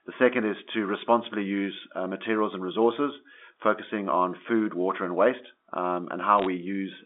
The second is to responsibly use uh, materials and resources, focusing on food, water, and waste, um, and how we use